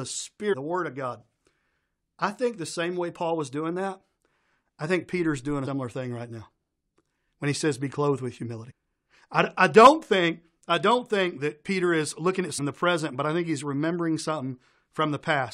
Spirit, the Word of God. I think the same way Paul was doing that, I think Peter's doing a similar thing right now when he says, be clothed with humility. I, I don't think. I don't think that Peter is looking at in the present, but I think he's remembering something from the past.